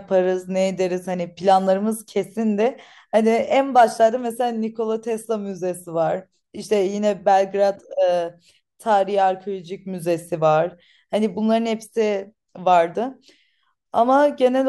yaparız, ne ederiz hani planlarımız kesin de hani en başlarda mesela Nikola Tesla Müzesi var. İşte yine Belgrad e, Tarihi Arkeolojik Müzesi var. Hani bunların hepsi vardı. Ama genel